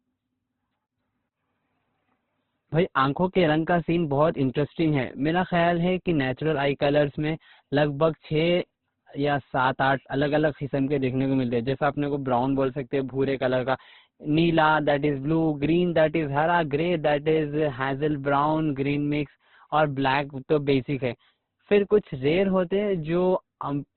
آنکھوں کے رنگ کا سین بہت انٹریسٹنگ ہے، میرا خیال ہے کہ نیچرل آئی کلرز میں لگ بھگ چھے یا سات آٹھ الگ الگ خیسم کے دیکھنے کو ملتے ہیں۔ جیسا آپنے کو براؤن بول سکتے ہیں، بھورے کلر کا، نیلا ڈیٹ اِز بلو، گرین ڈیٹ اِز ہرا، ہیزل، براؤن گرین مکس اور بلیک تو بیسک ہے۔ پھر کچھ ریئر ہوتے ہیں جو